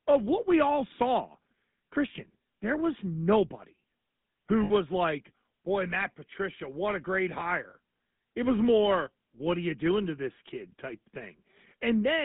of what we all saw. Christian, there was nobody who was like, "Boy, Matt Patricia, what a great hire." It was more, "What are you doing to this kid?" type thing. And then